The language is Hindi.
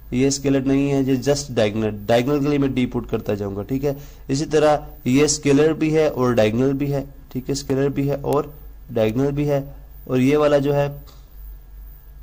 ये स्केलर नहीं है ये जस्ट डायगनल डायगनल के लिए मैं डी पुट करता जाऊंगा ठीक है इसी तरह ये स्केलर भी है और डायगनल भी है ठीक है स्केलर भी है और डायगनल भी है और ये वाला जो है